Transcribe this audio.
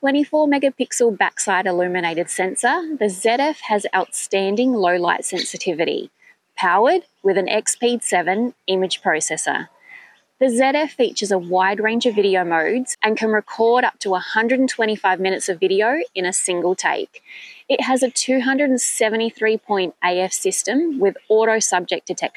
24 megapixel backside illuminated sensor, the ZF has outstanding low light sensitivity, powered with an EXPEED 7 image processor. The ZF features a wide range of video modes and can record up to 125 minutes of video in a single take. It has a 273 point AF system with auto subject